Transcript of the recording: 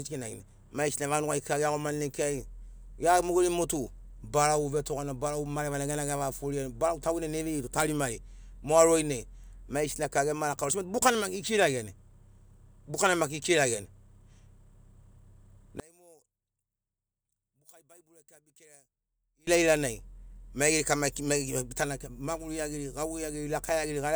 asi ginaginavagi mai gesina vanugai kika geiagomani nai kika gia mogeri motu barau vetogana barau marevana gian gevaga foforiani barau tavenana eveirito tarimari moga rorinai maigesina kika gema rakarosini mai tu bukana maki ikiragiani nai mo buka baibul kika bikira ilailanai maigeri kika maki maigeri be fa kika maguriagiri gauveiagiri lakaiagiri